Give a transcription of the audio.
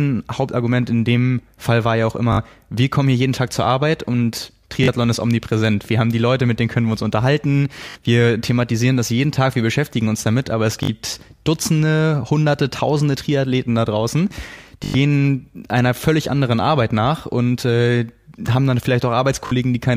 Hauptargument in dem Fall war ja auch immer, wir kommen hier jeden Tag zur Arbeit und Triathlon ist omnipräsent. Wir haben die Leute, mit denen können wir uns unterhalten. Wir thematisieren das jeden Tag, wir beschäftigen uns damit, aber es gibt Dutzende, Hunderte, Tausende Triathleten da draußen. gehen einer völlig anderen Arbeit nach und äh, haben dann vielleicht auch Arbeitskollegen, die keine